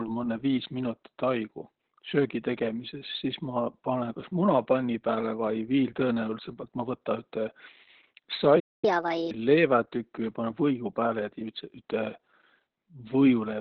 um õnnõ viis minotit aigo söögitegemises, sis ma panõ kas muna panni pääle vai viil tõõnäolidsõmbalt ma võta üte saia- vai leevätükü ja panõ võiu pääle ja tii üts- üte võiuleevä.